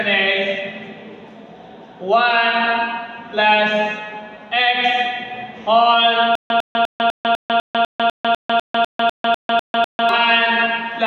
is 1 plus whole one